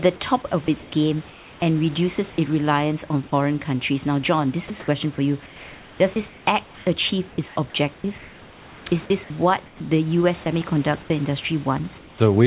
the top of its game and reduces its reliance on foreign countries. Now, John, this is a question for you. Does this act achieve its objective? is this what the U.S. semiconductor industry wants? So we